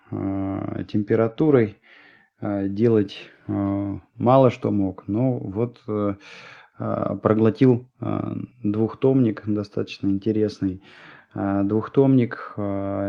а, температурой, а, делать мало что мог. Но вот э, проглотил двухтомник, достаточно интересный двухтомник